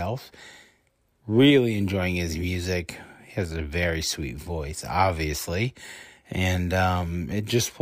Really enjoying his music. He has a very sweet voice, obviously, and um, it just